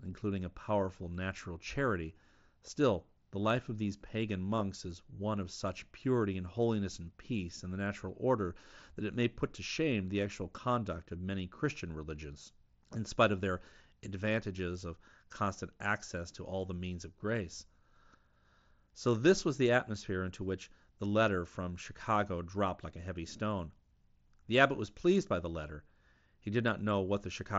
including a powerful natural charity, still, the life of these pagan monks is one of such purity and holiness and peace in the natural order that it may put to shame the actual conduct of many Christian religions, in spite of their advantages of constant access to all the means of grace. So, this was the atmosphere into which the letter from Chicago dropped like a heavy stone. The abbot was pleased by the letter. He did not know what the Chicago